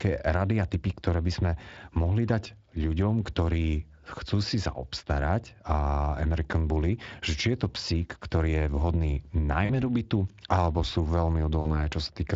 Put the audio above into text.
rady a typy, které by mohli dať ľuďom, ktorí chcú si zaobstarať a American Bully, že či je to psík, ktorý je vhodný najmä do bytu, alebo sú veľmi odolné, čo sa týka